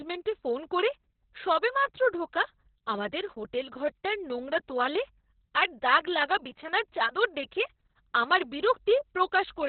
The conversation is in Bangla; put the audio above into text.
ম্যানেজমেন্টে ফোন করে সবেমাত্র ঢোকা আমাদের হোটেল ঘরটার নোংরা তোয়ালে আর দাগ লাগা বিছানার চাদর দেখে আমার বিরক্তি প্রকাশ